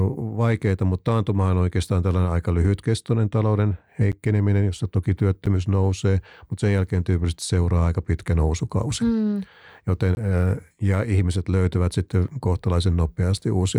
vaikeita, mutta taantuma on oikeastaan tällainen aika lyhytkestoinen talouden heikkeneminen, jossa toki työttömyys nousee, mutta sen jälkeen tyypillisesti seuraa aika pitkä nousukausi. Mm. Joten, ja ihmiset löytyvät sitten kohtalaisen nopeasti uusia